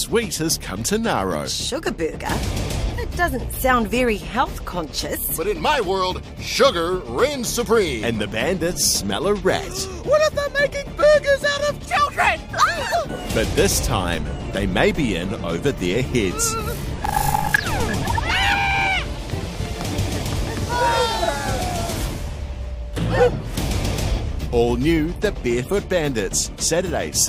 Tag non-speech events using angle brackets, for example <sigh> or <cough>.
sweet has come to Naro. Sugar burger? That doesn't sound very health conscious. But in my world, sugar reigns supreme. And the bandits smell a rat. What if they're making burgers out of children? <laughs> but this time, they may be in over their heads. All new The Barefoot Bandits, Saturday,